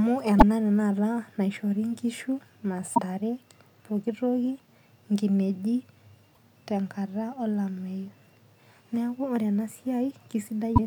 amu endaa ena tanakata naishori nkishu masaa, ntare, pooki toki, nkineji, tenkata olameyu. Neeku ore enasiai kisidai oleng